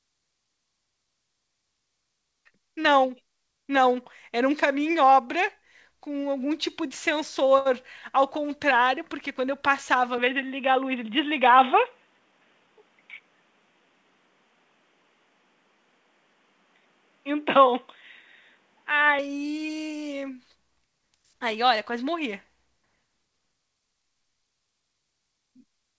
Não, não. Era um caminho em obra com algum tipo de sensor ao contrário, porque quando eu passava, ao invés de ele ligar a luz, ele desligava. Então, aí. Aí, olha, quase morri.